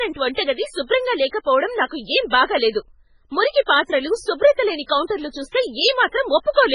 వంటగది శుభ్రంగా లేకపోవడం నాకు ఏం బాగా లేదు. మురికి పాత్రలు, శుభ్రత లేని కౌంటర్లు చూస్తే ఏమాత్రం ఒప్పుకోలేను.